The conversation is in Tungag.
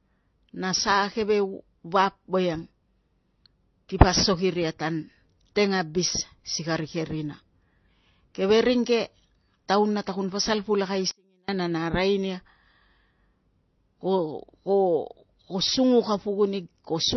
na sa keve vap, voiang kipa asol iria tan teng abis si karii keve rina. Keve ring ke taun nata kun pasal pulakai na na kun arai nia ko sunguk a pukun ig, ko sung